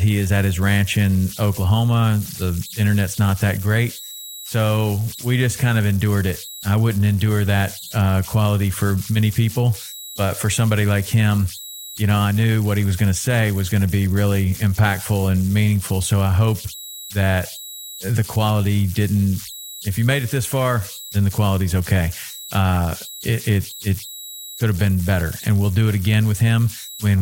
he is at his ranch in Oklahoma. The internet's not that great. So we just kind of endured it. I wouldn't endure that uh, quality for many people, but for somebody like him, you know, I knew what he was going to say was going to be really impactful and meaningful. So I hope that the quality didn't. If you made it this far, then the quality's okay. Uh, it, it it could have been better. And we'll do it again with him when